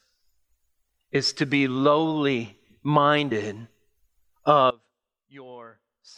is to be lowly minded of yourself.